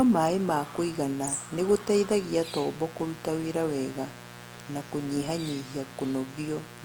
maĩ ma kũigana nĩ gũteithagia tombo kũruta wĩra wega, na gũkanyihia kũnogio nĩ